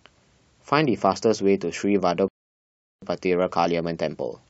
find the fastest way to Sri Vadapathira Kaliamman Temple